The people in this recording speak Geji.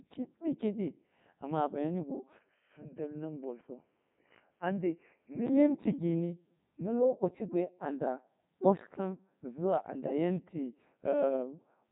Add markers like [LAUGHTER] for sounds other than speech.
kiɗi kiɗi, ama aɓa yeni go sa̱ nda̱l na̱k mbol so, an de na̱ yenti gini na̱ lokoci a ɓotlka̱n zuwa a nda yenti [HESITATION]